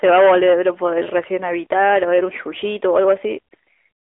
va a volver a poder recién habitar, a ver un yuyito o algo así,